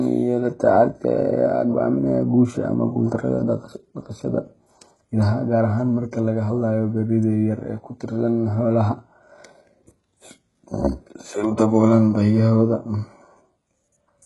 iyo la tacaalkooda ayaa go’aaminaya guusha ama guuldarrada dhaqashada idaha, gaar ahaan marka laga hadlayo beeraleyda yar yar ee ku tiirsan xoolaha si ay u daboolaan baahiyahooda